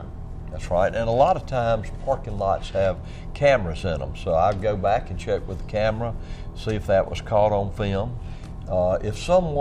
That's right. And a lot of times parking lots have cameras in them. So I go back and check with the camera, see if that was caught on film. Uh, if someone